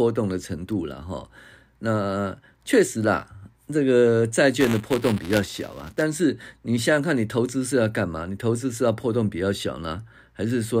动的程度了哈。那确实啦，这个债券的波动比较小啊。但是你想想看，你投资是要干嘛？你投资是要波动比较小呢，还是说